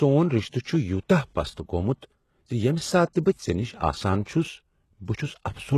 سون رِشتہٕ چُھ یوتاہ پست گومُت زِ ییمِہ ساتہٕ بہٕ ژے نِش آسان چُھس بہٕ چُھس افسردہ